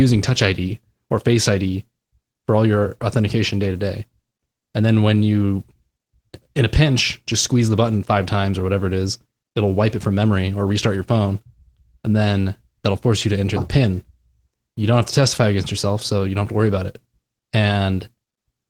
using Touch ID or Face ID for all your authentication day to day. And then when you, in a pinch, just squeeze the button five times or whatever it is, it'll wipe it from memory or restart your phone. And then that'll force you to enter the PIN. You don't have to testify against yourself, so you don't have to worry about it. And